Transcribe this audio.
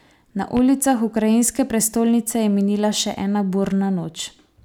Na ulicah ukrajinske prestolnice je minila še ena burna noč.